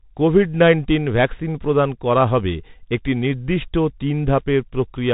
Covid nineteen vaccine প্রদান করা হবে একটি নির্দিষ্ট তিন ধাপের প্রক্রিয়া